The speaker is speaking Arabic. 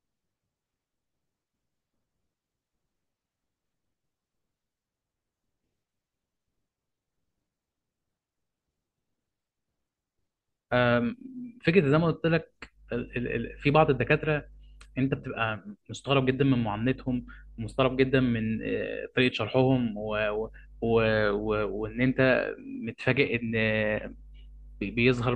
آم، فكرة زي ما قلت لك ال- ال- ال- في بعض الدكاترة انت بتبقى مستغرب جدا من معاملتهم ومستغرب جدا من آه، طريقة شرحهم و... و... و... و... وان انت متفاجئ ان آه، بي- بيظهر